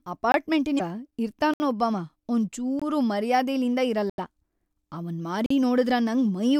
ಅಪಾರ್ಟ್ಮೆಂಟಿನ್ಯಾಗ ಇರ್ತಾನ ಒಬ್ಬಾವ ಒಂಚೂರೂ ಮರ್ಯಾದಿಲಿಂದ ಇರಲ್ಲಾ, ಅವನ್ ಮಾರಿ ನೋಡಿದ್ರ ನಂಗ್ ಮೈ